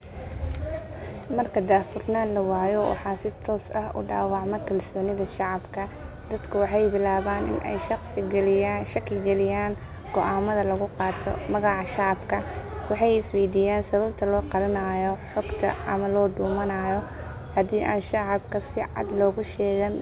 Marka daahfurnaan la waayo waxaa si toos ah u dhaawacma kalsoonida shacabka. Dadku waxay bilaabaan in ay shaki geliyaan go’aamada lagu qaato magaca shacabka. Waxay is weydiiyaan sababta loo qarinayo xogta ama loo dhuumanayo. Haddii aan shacabka si cad loogu sheegan